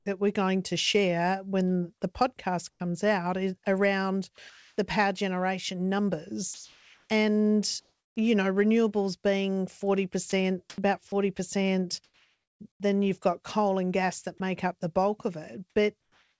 that we're going to share when the podcast comes out around the power generation numbers, and you know renewables being forty percent, about forty percent. Then you've got coal and gas that make up the bulk of it, but